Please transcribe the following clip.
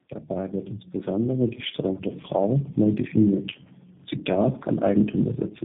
Dabei wird insbesondere die Stellung der Frau neu definiert: Sie darf kein Eigentum besitzen.